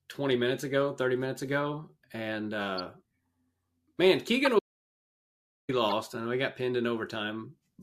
20 minutes ago, 30 minutes ago. And uh, man, Keegan he lost. I know he got pinned in overtime,